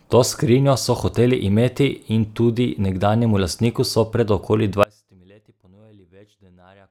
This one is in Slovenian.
To skrinjo so hoteli imeti in tudi nekdanjemu lastniku so pred okoli